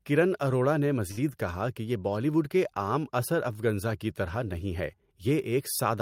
کرن اروڑہ نے مزید کہا کہ یہ 'بالی ووڈ کے عام اسرافگنزا کی طرح نہیں ہے، یہ ایک سادہ